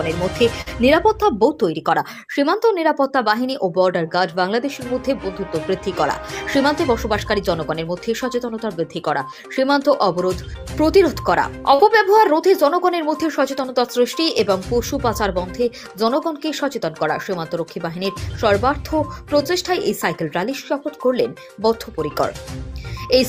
মধ্যে নিরাপত্তা বোধ তৈরি করা সীমান্ত নিরাপত্তা বাহিনী ও বর্ডার গার্ড বাংলাদেশের মধ্যে বন্ধুত্ব বৃদ্ধি করা সীমান্তে বসবাসকারী জনগণের মধ্যে সচেতনতা বৃদ্ধি করা সীমান্ত অবরোধ প্রতিরোধ করা অপব্যবহার রোধে জনগণের মধ্যে সচেতনতা সৃষ্টি এবং পশু পাচার বন্ধে জনগণকে সচেতন করা সীমান্ত রক্ষী বাহিনীর সর্বার্থ প্রচেষ্টায় এই সাইকেল র্যালি শপথ করলেন বদ্ধপরিকর এই